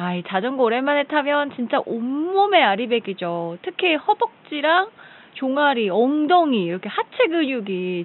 아, 이 자전거 오랜만에 타면 진짜 온몸에 아리백이죠. 특히 허벅지랑 종아리, 엉덩이, 이렇게 하체 근육이